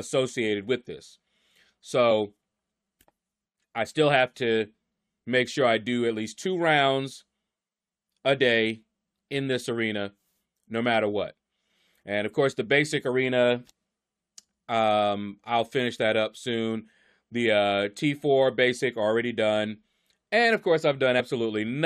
associated with this. So I still have to make sure I do at least two rounds a day in this arena, no matter what. And of course, the basic arena, um, I'll finish that up soon. The uh, T4 basic already done. And of course, I've done absolutely